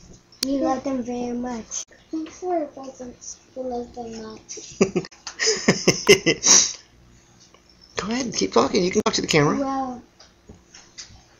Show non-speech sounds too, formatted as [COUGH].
We love them very much. Thanks for the presents. We love them much. [LAUGHS] Go ahead, keep talking. You can talk to the camera. Well.